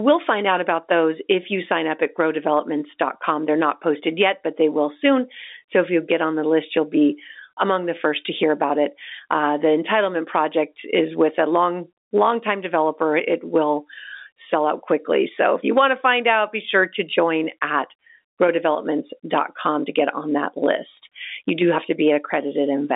will find out about those if you sign up at growdevelopments.com. They're not posted yet, but they will soon. So if you get on the list, you'll be among the first to hear about it. Uh, the entitlement project is with a long, long time developer. It will sell out quickly. So if you want to find out, be sure to join at growdevelopments.com to get on that list. You do have to be an accredited